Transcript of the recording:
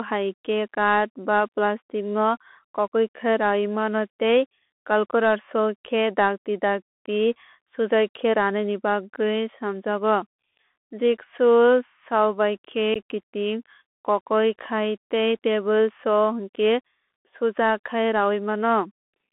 bai khe kath ba plastic no kokoi khai rayui mano tei circular saw no khe dati dati tei sujakhe ranani bagwui salmjago. Jigsaw saw bai khe kiting kokoi khai tei table saw baikhe suja khai rayui mano.